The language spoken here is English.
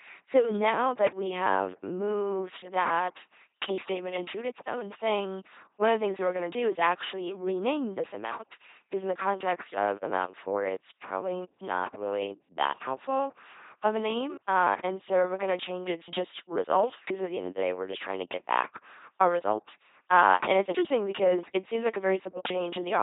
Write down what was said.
So now that we have moved that case statement into its own thing, one of the things that we're going to do is actually rename this amount because in the context of amount for, it's probably not really that helpful of a name. Uh, and so we're going to change it to just result because at the end of the day, we're just trying to get back a result. Uh, and it's interesting because it seems like a very simple change, and the